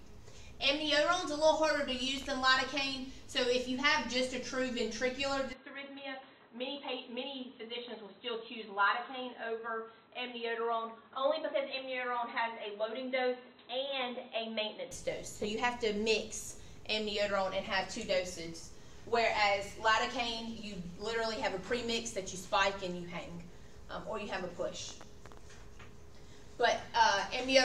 Amiodarone's a little harder to use than lidocaine. So if you have just a true ventricular dysrhythmia, many many physicians will still choose lidocaine over amiodarone only because amiodarone has a loading dose and a maintenance dose. So you have to mix amiodarone and have two doses. Whereas lidocaine, you literally have a premix that you spike and you hang, um, or you have a push. But uh, amiodarone